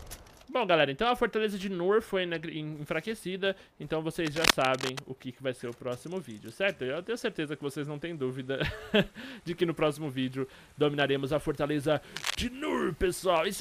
Bom, galera, então a fortaleza de Nur foi enfraquecida, então vocês já sabem o que, vai ser o próximo vídeo, certo? Eu tenho certeza que vocês não têm dúvida de que no próximo vídeo dominaremos a fortaleza de Nur, pessoal. E se